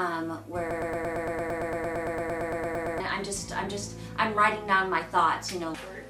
Um, where, I, am just, I'm just, I'm writing down my thoughts, you know.